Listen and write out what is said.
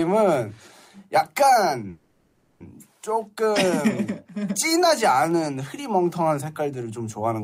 느낌은 약간 조금 진하지 않은 흐리멍텅한 색깔들을 좀 좋아하는